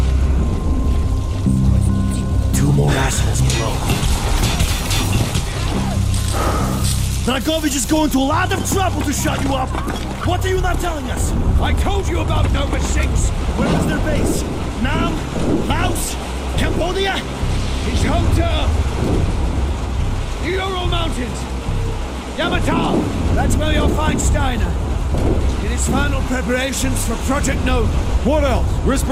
Dragovich is going to a lot of trouble to shut you up. What are you not telling us? I told you about Nova 6. Where is their base? Nam? Laos? Cambodia? It's home to The Ural Mountains. Yamantau. That's where you'll find Steiner. In his final preparations for Project Nova. What else? Whispers,